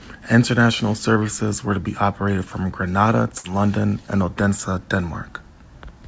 International services were to be operated from Granada to London and Odense, Denmark.